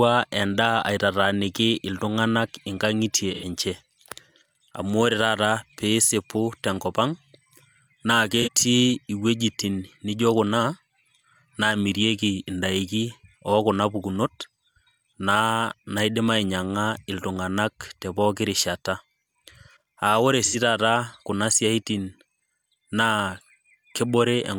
endaa atinyikaki iltung'ana enkangitie enye amu ore taata pee esipu tenkop ang naa ketii ewuejitin naijio Kuna namirieki endakii ekuna pukunot naidim ainyiang'a iltung'ana tee pooki rishata ore sii taata Kuna siatin naa kebore